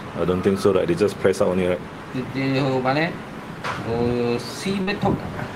i don't think so right they just press out only right did they, uh,